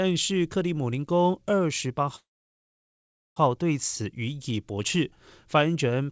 但是，克里姆林宫二十八号对此予以驳斥。发言人